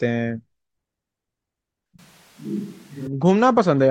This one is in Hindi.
हैं घूमना पसंद है यार